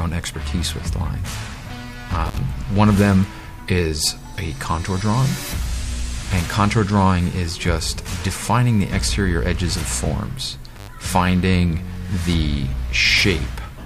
own expertise with line. Um, one of them is a contour drawing. And contour drawing is just defining the exterior edges of forms, finding the shape